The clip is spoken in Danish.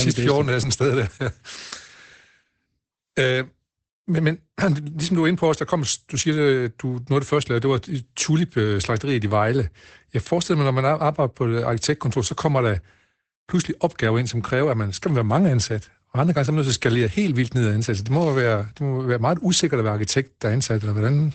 sidste 14 af sådan et sted der. øh, men, men ligesom du var inde på os, der kom, du siger, det, øh, du noget af det første lavede, det var tulip øh, slagteri i Vejle. Jeg forestiller mig, når man arbejder på et arkitektkontor, så kommer der pludselig opgaver ind, som kræver, at man skal være mange ansat. Og andre gange, så er man nødt til at skalere helt vildt ned i Så Det må være, det må være meget usikkert at være arkitekt, der er ansat, eller hvordan?